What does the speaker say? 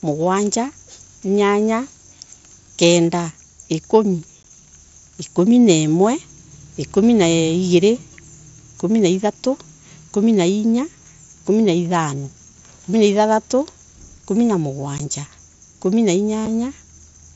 mugwanja, inyanya, kenda ikumi, ikumi na imwe, ikumi na igiri. ikumi na ithatu, ikumi na inya ikumi na ithano, ikumi na ithathatu ikumi na mugwanja, ikumi na inyanya,